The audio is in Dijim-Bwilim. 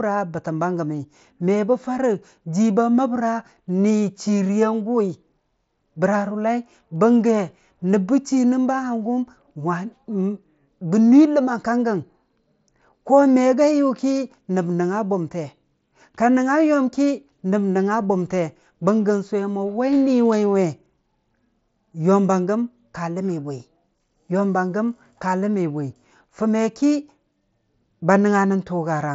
məbro bətəm ba gəmmi, me bə farə jii ba məbra ni chiirii yan gʊwi, bəra rə wʊllai, bəngge nəb bə chii nən ba hangʊwʊm, wan- n bə nuii ləmmang ka gəng ko me gaiyʊ ki nəb nəngnga bʊmte, ka nəngnga yoom ki nəb nəngnga bʊmte, bənggən sʊwe mo wai ni waiwe yoom ba gəm ka ləmmi bwi, yoom ba gəm ka ləmmi bwi fʊme ki ba nəngnga nən tʊgarang.